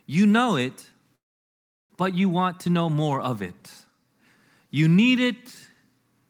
You know it, but you want to know more of it. You need it,